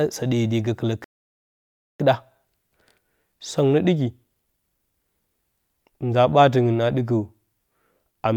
səɗə-yhedi, gəkɨlə kɨɗa sə ngɨn nə ɗiki nzaa ɓaatɨngɨn a ɗɨkə a